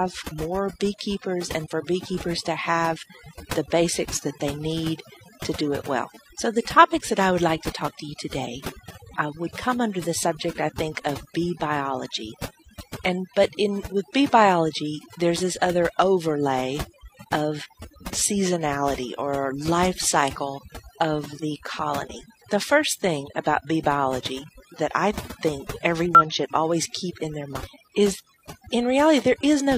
more beekeepers and for beekeepers to have the basics that they need to do it well. So, the topics that I would like to talk to you today uh, would come under the subject, I think, of bee biology. And but in with bee biology, there's this other overlay of seasonality or life cycle of the colony. The first thing about bee biology that I think everyone should always keep in their mind is in reality, there is no